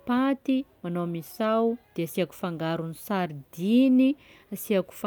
paty, manao misao, de asiako fangarony sardiny, asiako